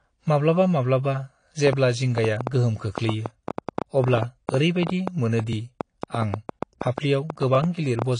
माब्लाबा-माब्लाबा, जेब्ला जिंगाया गोहोम खोख्लैयो, अब्ला ओरैबादि मोनोदि आं फाफ्लिआव गोबां गिलिर बजाय